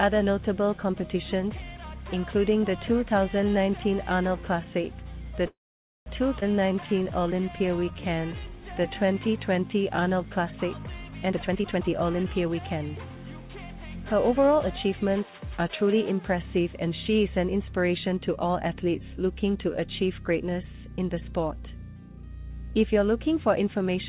other notable competitions, including the 2019 Arnold Classic, the 2019 Olympia Weekend, the 2020 Arnold Classic, and the 2020 Olympia Weekend. Her overall achievements are truly impressive and she is an inspiration to all athletes looking to achieve greatness in the sport. If you're looking for information